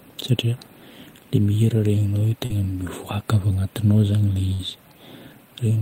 satria ilay mihira regninao hoe tegna mivoaka avy agnatinao zagny ilay izy. Regninao